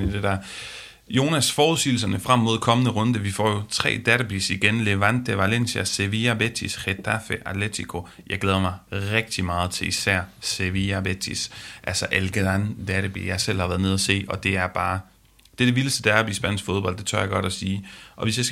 i det der. Jonas forudsigelserne frem mod kommende runde. Vi får jo tre derbys igen. Levante, Valencia, Sevilla, Betis, Getafe, Atletico. Jeg glæder mig rigtig meget til især Sevilla, Betis. Altså Gran derby, jeg selv har været nede og se, og det er bare det er det vildeste derby i spansk fodbold, det tør jeg godt at sige. Og hvis jeg skal